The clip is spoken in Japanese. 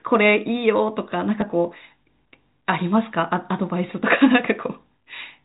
これいいよとか、なんかこう、ありますかあ、アドバイスとか、なんかこう。